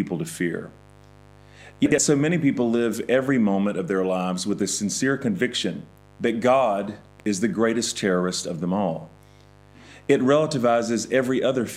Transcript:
people to fear. Yet so many people live every moment of their lives with a sincere conviction that God is the greatest terrorist of them all. It relativizes every other